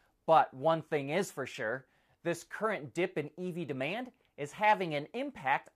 But one thing is for sure this current dip in EV demand is having an impact